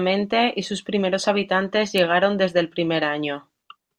y sus primeros habitantes llegaron desde el primer año.